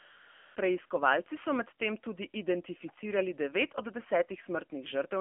Preiskovalci so medtem tudi identificirali devet od desetih smrtnih žrtev